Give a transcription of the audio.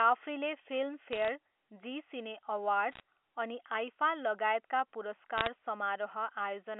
जाफ्रीले Filmfare, Zee Cine awards, अनि IIFA लगायतका पुरस्कार समारोह आयोजना